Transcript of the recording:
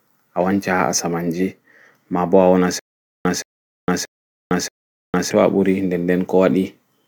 awanca ha asamanji maɓo awona ha toi a ɓuri nɗen nɗen kowaɗi